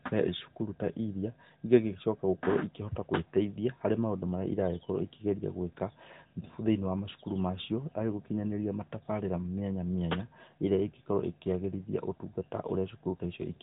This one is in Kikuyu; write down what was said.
cukuru ta iria igagĩcoka gũkorwo ikĩhota gwĩteithia harĩ maũndũ marĩa iragĩkorwo ikĩgeria gwĩka thĩ-inĩ wa macukuru macio, arĩ gũkinyanĩria matabarĩra mĩanya mĩanya ĩrĩa ĩngĩgĩkorwo ĩkĩagĩrithia ũtungata ũrĩa cukuru ta icio